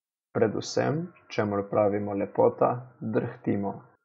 Pred vsem, čemur pravimo lepota, drhtimo.